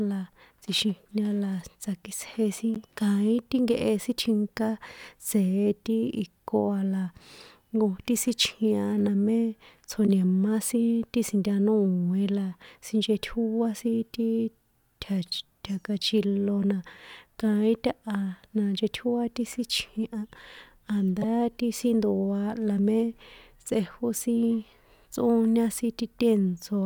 la, tsjixijña la tsakitsje sin kaín ti nkehe sítjinka tse̱e ti iko a la, nko ti sin chjin a namé tsjo̱nimá sin ti si̱ntanòe la sinchetjóa sin ti tjanch, tja̱kachilo na, kaín táha na nchetjóa ti sin chjin a, a̱ndá ti sin ndoa la mé tsꞌejó sin tsꞌóñá sin ti tèntso̱